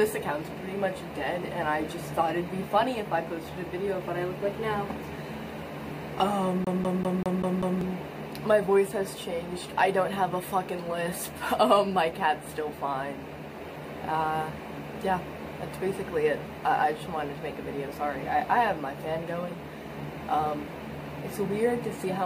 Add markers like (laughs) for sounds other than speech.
this account's pretty much dead and I just thought it'd be funny if I posted a video of what I look like now. Um, my voice has changed. I don't have a fucking lisp. (laughs) Um, my cat's still fine. Uh, yeah, that's basically it. I, I, just wanted to make a video, sorry. I, I have my fan going. Um, it's weird to see how